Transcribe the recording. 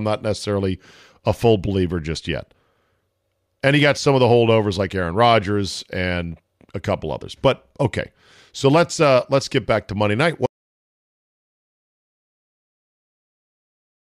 not necessarily a full believer just yet. And he got some of the holdovers like Aaron Rodgers and a couple others. But okay. So let's uh let's get back to Monday night. What's